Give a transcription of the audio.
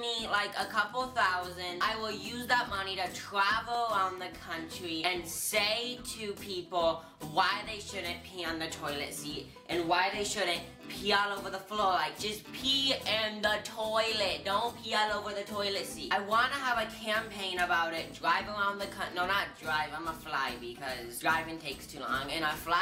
me like a couple thousand, I will use that money to travel around the country and say to people why they shouldn't pee on the toilet seat and why they shouldn't pee all over the floor. Like just pee in the toilet. Don't pee all over the toilet seat. I want to have a campaign about it. Drive around the country. No, not drive. I'm a fly because driving takes too long. And I fly